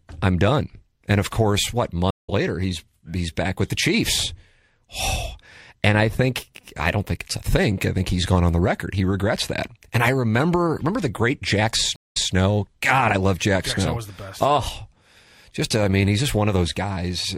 i'm done and of course, what months later he's he's back with the Chiefs. Oh, and I think I don't think it's a think. I think he's gone on the record. He regrets that. And I remember remember the great Jack Snow. God, I love Jack, Jack Snow. Snow was the best. Oh, just I mean, he's just one of those guys.